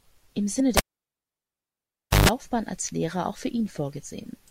Im Sinne der Laufbahn als Lehrer auch für ihn vorgesehen.